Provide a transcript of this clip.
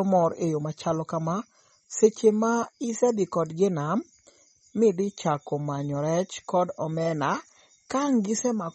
mor eyo machalo kama, eseche ma idhi kodgi e nam ma idhi chako manyo rech kod omena, ka ang' gise mako